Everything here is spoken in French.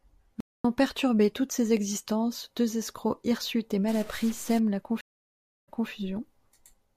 Venant perturber toutes ces existences, deux escrocs hirsutes et malappris sèment la confusion.